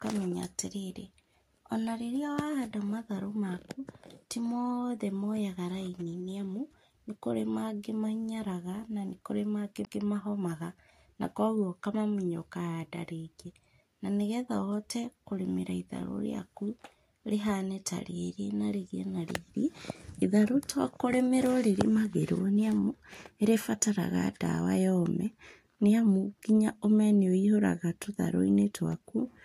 ũkamenya atĩrĩrĩ, ona rĩrĩa wahanda matharũ maku, ti mothe moyaga raini nĩamu, nĩkũrĩ mangĩ mahinyaraga, na nĩkũrĩ mangĩ mahomaga, nakoguo ũkamamunya ũkahanda mangĩ, na nĩgetha ũhote kũrĩmĩra itharũ rĩaku rĩhane ta rĩrĩ na rĩgĩe na riri, itharũ to kũrĩmĩrwo rĩrĩmagĩrwo nĩamu, nĩrĩbataraga ndawa ya ũme, nĩamu nginya ũme nĩwũihũraga tũtharũ-inĩ twaku,